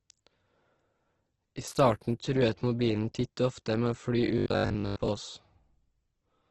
I starten truet mobilen titt og ofte med å fly ut av hendene på oss.